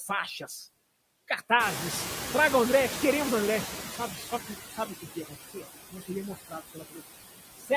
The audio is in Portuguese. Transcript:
faixas, cartazes, traga Andretti, queremos Andretti. Sabe, só que sabe o que, que ia acontecer? Não seria mostrado pela televisão.